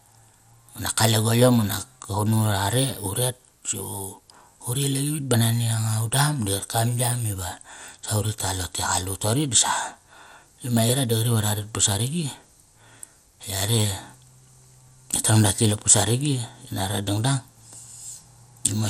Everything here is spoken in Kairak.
unak kale qoyom unak ut na are uret si u, uri ilak ivit ba nani anga udam di qarkam yam iva sa uri tal i rote qale ut toqori disa, taram i aira di qari va ra ret pa saragi, yare i ra taram da tilak pa saragi tina ara dangdang Mos